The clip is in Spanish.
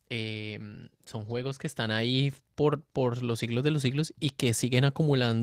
em, son juegos que están ahí por, por los siglos de los siglos y que siguen acumulando